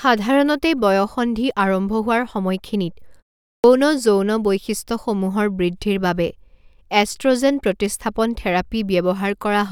সাধাৰণতে, বয়ঃসন্ধি আৰম্ভ হোৱাৰ সময়খিনিত গৌণ যৌন বৈশিষ্ট্যসমূহৰ বৃদ্ধিৰ বাবে এষ্ট্ৰোজেন প্ৰতিস্থাপন থেৰাপি ব্যৱহাৰ কৰা